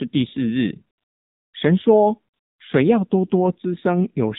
第四日。神说：“水要多多滋生有